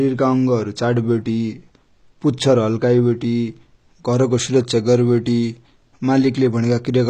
का अङ्गहरु चाट्बटि, पुछर हल्लाइबटी ,घर को सूरक्षा गरबटी, मालिकले भन्या